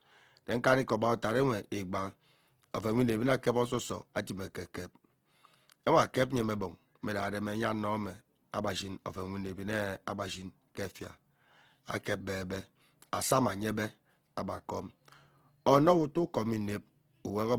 ghee nkanike ogboa ototarenwe igbaa ovenwe inevi nna akep ususo ademi ekep kep nnwe akep nyee mme gbon mme varem enya ano enmee abgba shin oven we inevi nnee agbe shin ke efia akep gbee gbee asama ayegbe agba kom ono we ute nkomo inep uweghee